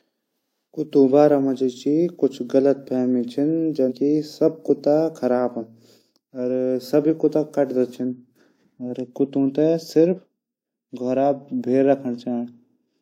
कुत्तों बारा मा कुछ गलतफहमियां छन सब कुता खराब हूदन। सभी कुता कटदा छन। कूतों थै घार भैर रखण चैंद